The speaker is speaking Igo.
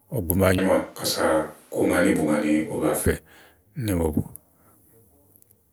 Ɔ̀gbè màa nyoà kása kóŋa níì bùŋà ni óó bàa fɛ.